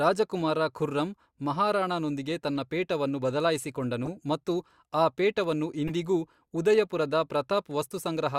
ರಾಜಕುಮಾರ ಖುರ್ರಮ್ ಮಹಾರಾಣಾನೊಂದಿಗೆ ತನ್ನ ಪೇಟವನ್ನು ಬದಲಾಯಿಸಿಕೊಂಡನು ಮತ್ತು ಆ ಪೇಟವನ್ನು ಇಂದಿಗೂ ಉದಯಪುರದ ಪ್ರತಾಪ್ ವಸ್ತುಸಂಗ್ರಹಾಲಯದಲ್ಲಿ